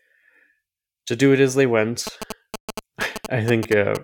to do it as they went. I think uh,